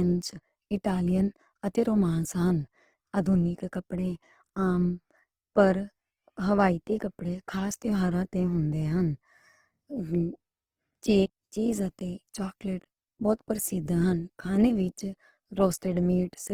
French, Italian اتے رومانش ہن۔ ادونک کپڑے عام ہن، پر روایتّی کپڑے خاص تہواراں تے ہوندے ہن۔ چیز اتے چاکلیٹ بہُت پرسِدھ ہن۔ کھانے وِچ روَسٹیڈ میٹ،